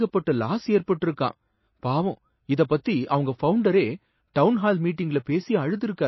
ஏகப்பட்ட லாஸ் ஏற்பட்டிருக்காம். பாவம், இத பத்தி அவங்க ஃபவுண்டரே டவுன்ஹால் மீட்டிங்ல பேசி அழுதுருக்கார்.